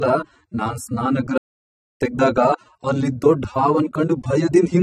ನಾನ್ ಸ್ನಾನಗೃಹದ್ ತೆಗ್ದಾಗ ಅಲ್ಲಿದ್ ದೊಡ್ ಹಾವನ್ ಕಂಡ್ ಭಯದಿಂದ್